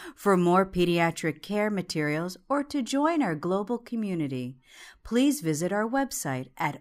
For more pediatric care materials or to join our global community, please visit our website at